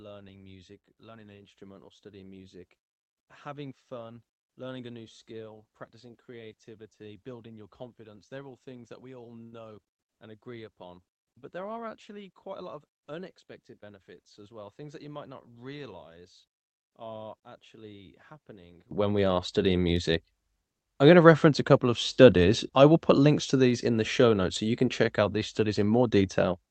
learning music, learning an instrument or studying music. Having fun, learning a new skill, practicing creativity, building your confidence, they're all things that we all know and agree upon. But there are actually quite a lot of unexpected benefits as well, things that you might not realize are actually happening when we are studying music. I'm going to reference a couple of studies. I will put links to these in the show notes so you can check out these studies in more detail